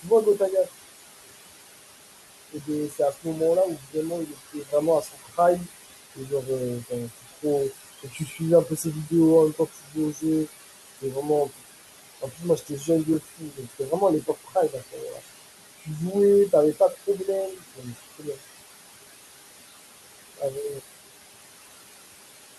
vois Gotaga. Et ben c'est à ce moment-là où vraiment il était vraiment à son prime. Et genre, euh, enfin, c'était trop. Genre, tu suivais un peu ses vidéos, en même temps tu jouais au jeu. C'était vraiment. En plus, moi j'étais jeune de fou, donc c'était vraiment l'époque prime à ce moment-là. Tu jouais, t'avais pas de problème. Non, mais c'est trop bien. Ah, vraiment.